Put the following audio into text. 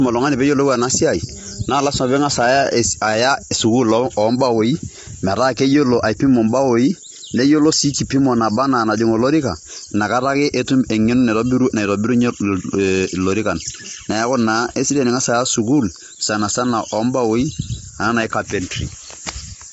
oltung'ani peeyolou ena siai aa lazima ping'as aya ena sukuul o mbaoi metaa keyolo aipimu mbaoi, neyolo sii kipimo nabaa naa najing' olorika inakata ake etum eng'eno naitobirunye ee ilorikan. Neeku naa esidai ening'as aya sukuul sana sana o mbaoi naa naji carpentry.